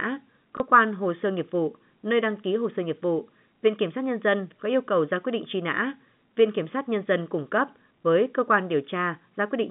nã, cơ quan hồ sơ nghiệp vụ, nơi đăng ký hồ sơ nghiệp vụ, Viện Kiểm sát Nhân dân có yêu cầu ra quyết định truy nã, Viện Kiểm sát Nhân dân cung cấp với cơ quan điều tra ra quyết định